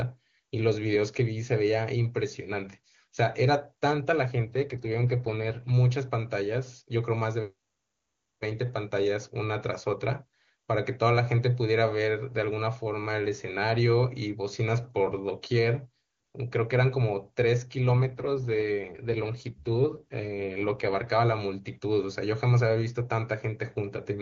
y los videos que vi se veía impresionante. O sea, era tanta la gente que tuvieron que poner muchas pantallas, yo creo más de 20 pantallas una tras otra para que toda la gente pudiera ver de alguna forma el escenario y bocinas por doquier. Creo que eran como 3 kilómetros de, de longitud eh, lo que abarcaba la multitud. O sea, yo jamás había visto tanta gente junta. ¿Te